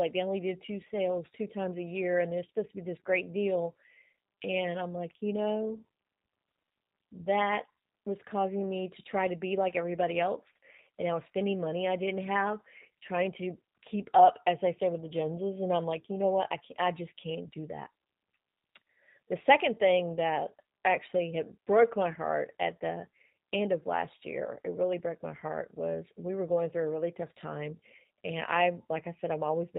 Like they only did two sales two times a year and there's supposed to be this great deal. And I'm like, you know, that was causing me to try to be like everybody else. And I was spending money I didn't have, trying to keep up, as I say, with the Joneses. And I'm like, you know what? I, can't, I just can't do that. The second thing that actually had broke my heart at the end of last year. It really broke my heart was we were going through a really tough time and I like I said I've always been